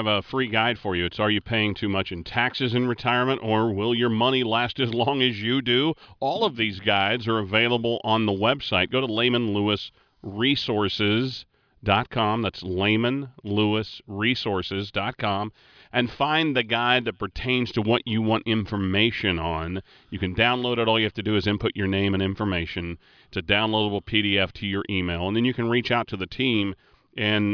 a free guide for you. It's Are You Paying Too Much in Taxes in Retirement or Will Your Money Last as Long as You Do? All of these guides are available on the website. Go to lehmanlewisresources.com. That's lehmanlewisresources.com and find the guide that pertains to what you want information on. You can download it. All you have to do is input your name and information. It's a downloadable PDF to your email, and then you can reach out to the team and